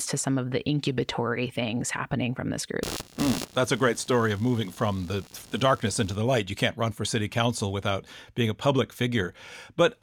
to some of the incubatory things happening from this group. Mm, that's a great story of moving from the the darkness into the light. You can't run for city council without being a public figure. But